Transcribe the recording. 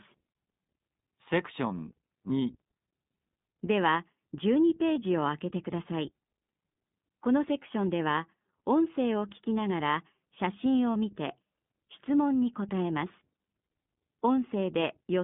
す。セクション2では12ページを開けてください。このセクションでは音声を聞きながら写真を見て質問に答えます。音声で4